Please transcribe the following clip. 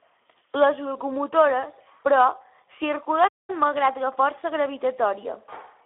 Les locomotores, però, circulen malgrat la força gravitatòria.